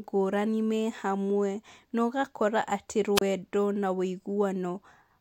ngũrani me hamwe, na ũgakora atĩ wendo na ũiguano